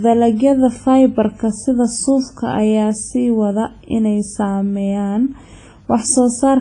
Dalagyada fiber-ka sida suufka ayaa sii wada inay sameeyaan wax soo saar